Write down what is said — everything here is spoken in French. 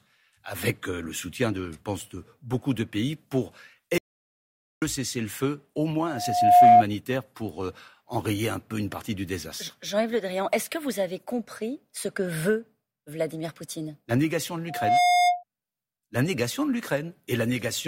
avec euh, le soutien de, je pense, de beaucoup de pays, pour cessez-le-feu, au moins un cessez-le-feu humanitaire pour euh, enrayer un peu une partie du désastre. Jean-Yves Le Drian, est-ce que vous avez compris ce que veut Vladimir Poutine La négation de l'Ukraine, la négation de l'Ukraine et la négation